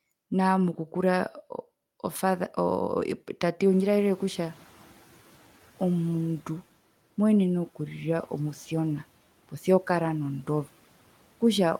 nao mokukura o father oo tate wendjiraere kokutja omundu moenene okurira omusiona posia okara nondova okutja